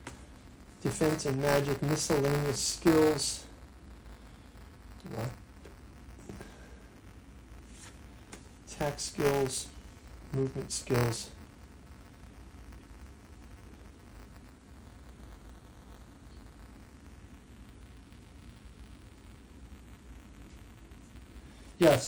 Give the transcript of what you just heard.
defense and magic, miscellaneous skills. Attack skills, movement skills. Yeah, so